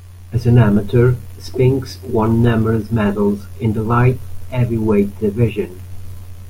As an amateur, Spinks won numerous medals in the light heavyweight division.